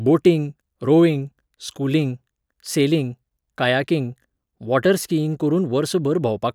boating, rowing, sculling, sailing, kayaking, water skiing करून वर्सभर भोंवपाक